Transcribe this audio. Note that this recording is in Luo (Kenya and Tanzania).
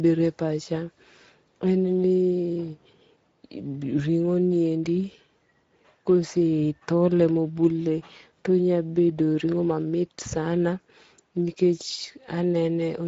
biro e pacha en ni ring'o niendi kose thole mobule to onyabedo ring'o mamit sana nikech anene